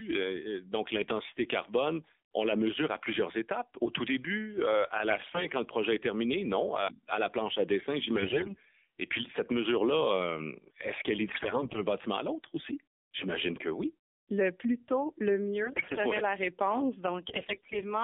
là-dessus. Donc, l'intensité carbone, on la mesure à plusieurs étapes. Au tout début, à la fin, quand le projet est terminé, non, à la planche à dessin, j'imagine. Et puis, cette mesure-là, est-ce qu'elle est différente d'un bâtiment à l'autre aussi? J'imagine que oui. Le plus tôt, le mieux serait la réponse. Donc, effectivement,